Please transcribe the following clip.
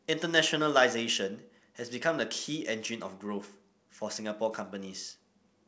internationalisation has become the key engine of growth for Singapore companies